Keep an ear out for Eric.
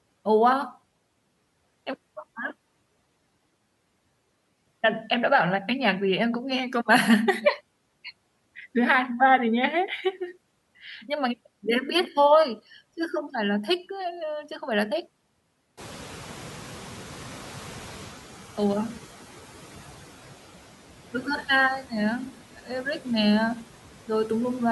ủa em em đã bảo là cái nhạc gì em cũng nghe cơ mà thứ hai thứ ba thì nghe hết nhưng mà để biết thôi chứ không phải là thích ấy, chứ không phải là thích ủa đứa thứ hai nè Eric nè rồi tùm lum là